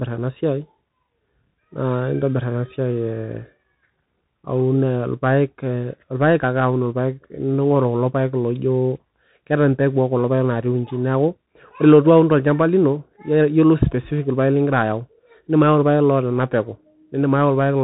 ena siai naa itobiir ena siai auun lpaek, lpaek ake auun lpaek ning'oruu kuloo lpaek loijoo keeta mbeguu e kuloo lpaek natiiwuejii, naake elotuu auun te lchambaa linoo naa eloo specific lpaek loigira ayau. Idiim ayau lpaek loipekuu, idiim ayau lpaek